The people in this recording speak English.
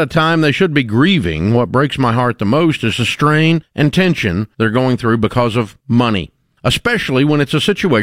a time they should be grieving, what breaks my heart the most is the strain and tension they're going through because of money, especially when it's a situation